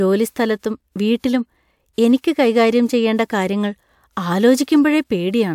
ജോലിസ്ഥലത്തും വീട്ടിലും എനിക്ക് കൈകാര്യം ചെയ്യേണ്ട കാര്യങ്ങള്‍ ആലോചിക്കുമ്പഴേ പേടിയാണ്.